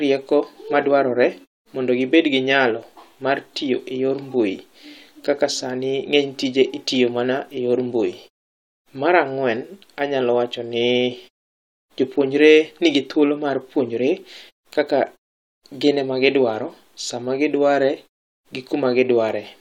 rieko madwarore mondo gibed gi nyalo mar tiyo eyor mbui kaka sani ng'eny tije itiyo mana eyor mbui. Mar ang'wen anyalo wacho ni jopuonjre nigi thuolo mar puonjore kaka gin ema gidwaro, sama gidware kod kuma gidware.